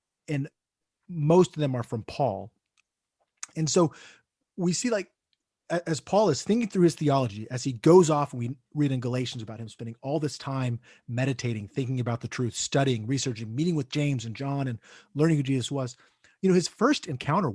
and most of them are from Paul. And so we see, like, as Paul is thinking through his theology, as he goes off, we read in Galatians about him spending all this time meditating, thinking about the truth, studying, researching, meeting with James and John, and learning who Jesus was. You know, his first encounter